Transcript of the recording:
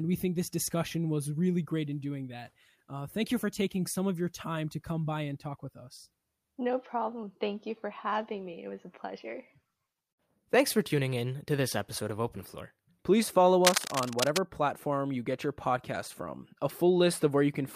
we think this discussion was really great in doing that. Uh, thank you for taking some of your time to come by and talk with us. No problem. Thank you for having me. It was a pleasure. Thanks for tuning in to this episode of Open Floor. Please follow us on whatever platform you get your podcast from. A full list of where you can